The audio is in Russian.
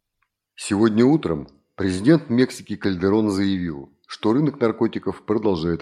Сегодня утром президент Мексики Кальдерон заявил, что рынок наркотиков продолжает